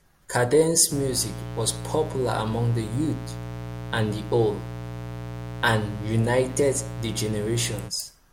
Cadence-music was popular among the young and the old and united the generations.